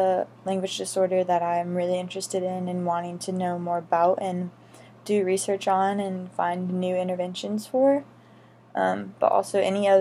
a language disorder that I'm really interested in and wanting to know more about and do research on and find new interventions for um, but also any